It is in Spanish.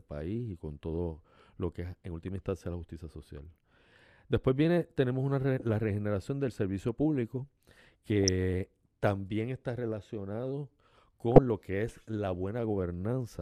país y con todo lo que es en última instancia la justicia social. Después viene, tenemos la regeneración del servicio público, que también está relacionado con lo que es la buena gobernanza